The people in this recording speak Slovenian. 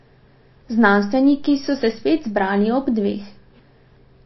Znanstveniki so se spet zbrali ob dveh.